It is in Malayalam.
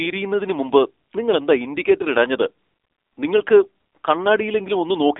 തിരിയുന്നതിനുമുമ്പ് നിങ്ങൾ എന്താ ഇൻഡിക്കേറ്റർ ഇടാഞ്ഞത്? നിങ്ങൾക്ക് കണ്ണാടിയിലെങ്കിലും ഒന്ന്